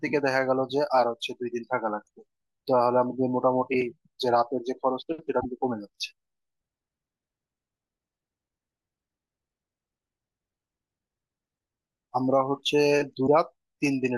থেকে দেখা গেল যে আর হচ্ছে দুই দিন থাকা লাগবে তাহলে আমাদের মোটামুটি যে রাতের যে খরচটা সেটা কিন্তু কমে যাচ্ছে আমরা হচ্ছে দুই রাত তিন দিনের